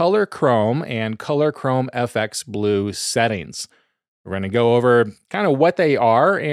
Color Chrome and Color Chrome FX Blue settings. We're going to go over kind of what they are